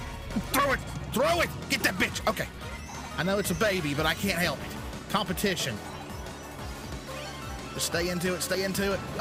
throw it! Throw it! Get that bitch! Okay. I know it's a baby, but I can't help it. Competition. Just stay into it, stay into it.